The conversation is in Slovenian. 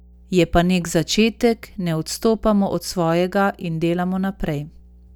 Je pa nek začetek, ne odstopamo od svojega in delamo naprej.